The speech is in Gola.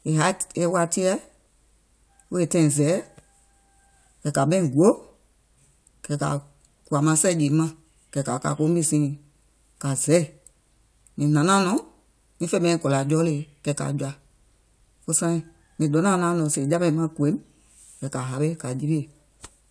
è haì e watiɛ̀ wèè tȧìŋ zɛ̀i, kɛ̀ kȧ ɓɛìŋ guò kɛ̀ kà kùwà maŋ sɛìjì maŋ kɛ̀ kȧ kȧ ko mìsiìŋ kȧ zɛì, mìŋ hnàŋ naàŋ nɔŋ miŋ fè ɓɛìŋ kòlà jɔɔlèe kɛ̀ kȧ jɔ̀à ko saaiŋ, mìŋ donȧŋ naȧŋ nɔ̀ŋ sèè jawèim mȧŋ kùwòìm kɛ̀ kà hawe kà jiwiè.